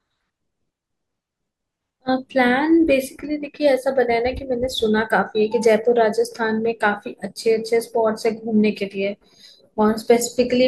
plan basically देखिए ऐसा बना है ना कि मैंने सुना काफी है कि जयपुर राजस्थान में काफी अच्छे अच्छे स्पॉट्स है घूमने के लिए और स्पेसिफिकली